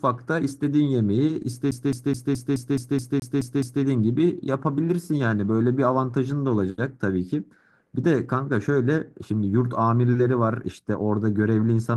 mutfakta istediğin yemeği istediğin gibi yapabilirsin yani. Böyle bir avantajın da olacak tabii ki. Bir de kanka şöyle şimdi yurt amirleri var işte orada görevli insanlar